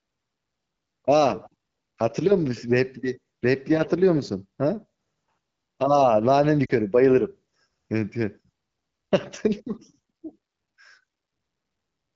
Aa, hatırlıyor musun? Repli, repliği hatırlıyor musun? Ha? Aa, nane likörü bayılırım. Evet, evet. Hatırlıyor musun?